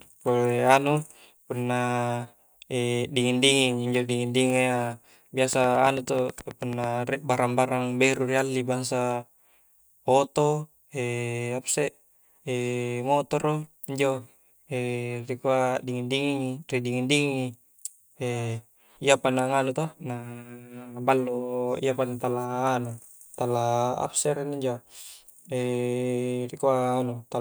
punna dinging-dingnging, injo punna dinging dinging ia, biasa punna anu to ka punna riek barang-barang beru rihalli bangsa oto, apasse motoro, injo rikua akdinging-dingingi ridinging dinging i, iyapa anu toh, iyapa, tala apase arenna injo rikua tala